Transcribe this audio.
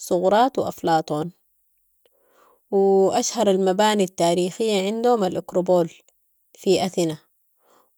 سقراط و افلاطون و اشهر المباني التاريخية عندهم ال اكروبول في اثينا